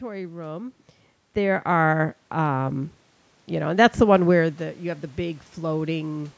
room, there are, um, you know, and that's the one where the you have the big floating